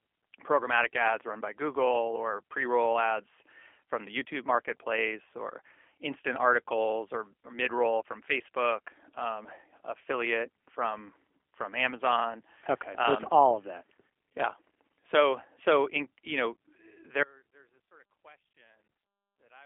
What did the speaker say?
programmatic ads run by Google, or pre-roll ads from the YouTube marketplace, or instant articles, or, or mid-roll from Facebook, um, affiliate from from Amazon. Okay, so it's um, all of that. Yeah. So so in you know there